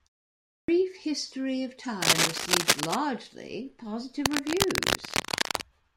Brief History of Time" received largely positive reviews.